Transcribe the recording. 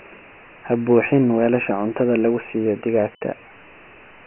Ha buuxin weelasha cuntadhaa lagu siiyo digaagta.